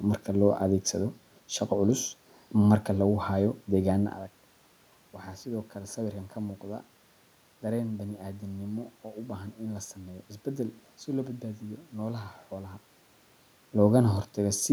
marka loo adeegsado shaqo culus ama marka lagu hayo deegaanno adag. Waxaa sidoo kale sawirkan ka muuqda dareen bani’aadamnimo oo u baahan in la sameeyo isbeddel si loo badbaadiyo nololaha xoolaha, loogana hortago